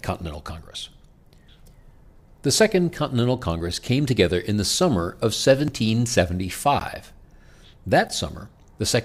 Continental Congress. The Second Continental Congress came together in the summer of 1775. That summer, the Second